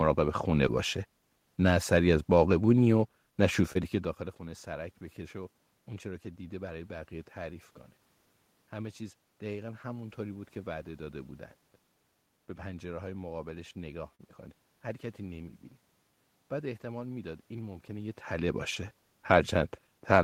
مراقب خونه باشه نه اثری از باغبونی و نه شوفری که داخل خونه سرک بکشه و اونچه را که دیده برای بقیه تعریف کنه همه چیز دقیقا همونطوری بود که وعده داده بودند به پنجره های مقابلش نگاه میکنه حرکتی نمیبینه بعد احتمال میداد این ممکنه یه تله باشه هرچند تا